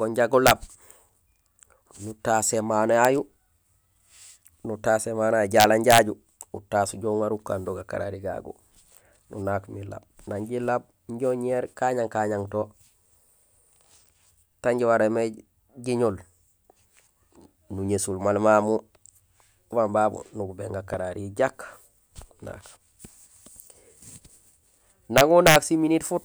go inja gulaab, nutaaas émano yayu, nutaas émano yayu, jalang jaju, utaas uŋaar ukando gakarari gagu, nunaak miin laab. Nang jilaab inja uñéér kañang kañang to tan jiwaréén mé jiñul, nuŋésul maal mamu ubang babu nugubéén gakararihi jaak nunaak. Nang unaak si minute